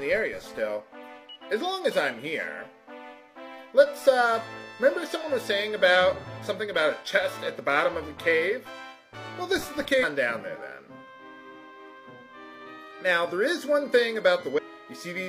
the area still. As long as I'm here, let's, uh, remember someone was saying about something about a chest at the bottom of a cave? Well, this is the cave on down there then. Now, there is one thing about the you see these